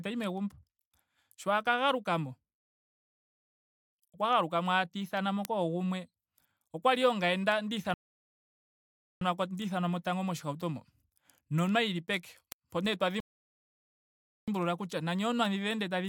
tayi megumbo. Sho a ka galuka mo. okwa galukamo ashike tiithana mo koogumwe. Okwali ihe ongame ndi- nda ithanwa ko- nda ithanwako tango ndiithanwamo tango moshihauto mo. Nonwa yili peke. Mpa nee twa dhimbulula kutya nani oonwa dhi dheendwa tadhi